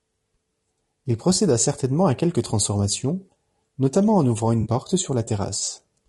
Il procéda certainement à quelques transformations, notamment en ouvrant une porte sur la terrasse.